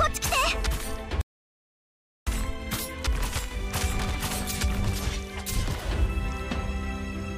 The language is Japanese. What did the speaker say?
こっち来て